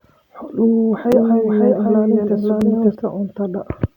Xooluhu waxay caawiyaan ilaalinta sugnaanta cuntada.